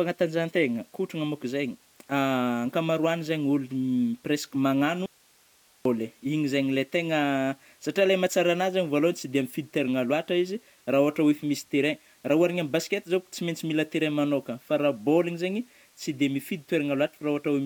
fanatanjahan-tena, kôtrana manko zeigny, ankamaroany zegny ologna preska magnano bôly, igny zegny le tegna, satria le mahatsara an'azy voalohany tsy dia mifidy toerana loatra izy raha ôhatry oe efa misy terrain, raha oharina amin'ny basket zao tsy maintsy mila terrain manokagna, fa raha bôly zegny tsy de mifidy toeragna loatra fa raha ohatra hoe